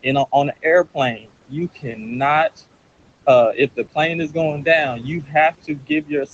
in a, on an airplane, you cannot uh, if the plane is going down, you have to give yourself